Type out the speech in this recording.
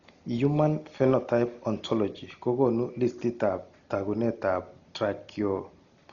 Human phenotype ontology kokoonu listiitab taakunetab Tracheobronchopathia